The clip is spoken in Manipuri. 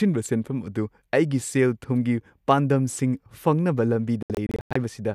ꯇꯨꯡꯁꯤꯟꯕ ꯁꯦꯟꯐꯝ ꯑꯗꯨ ꯑꯩꯒꯤ ꯁꯦꯜ-ꯊꯨꯝꯒꯤ ꯄꯥꯟꯗꯝꯁꯤꯡ ꯐꯪꯅꯕ ꯂꯝꯕꯤꯗ ꯂꯩꯔꯦ ꯍꯥꯏꯕꯁꯤꯗ